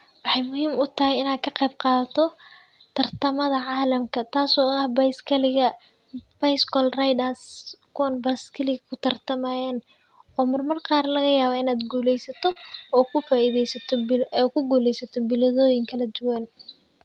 Waxay muhiim u tahay inaan ka qeyb qaadato tartamada caalamka, taas oo aha baiskaliga. Bicycle riders, kuwan baiskaligi ku tartamayeen oo marmar qaar laga yaaba inaad guuleysato oo ku faa-iideysato bil, ay ku guuleysato biladooyin kala duwan.